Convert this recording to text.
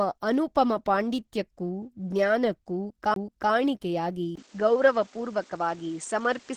ಅನುಪಮ ಪಾಂಡಿತ್ಯಕ್ಕೂ, ಜ್ಞಾನಕ್ಕೂ ಕಾಣಿಕೇಯಾಗಿ ಗೌರವ ಪೂರ್ವಕವಾಗಿ ಸಮರ್ಪಿಸಿಕೊಳ್ಳುತ್ತೇನೆ